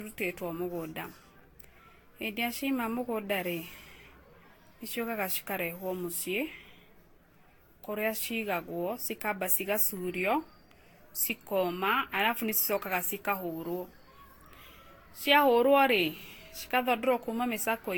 cirutĩtwo mũgũnda, hĩndĩ ĩrĩa ciaima mũgũnda rĩ, ciũkaga cikarehwo mũciĩ kũrĩa cigagwo, cikamba cigacurio cikoma alafu nĩcicokaga cikahũrwo, ciahũrwo rĩ cigathandũrwo kuma mĩcakwe-inĩ,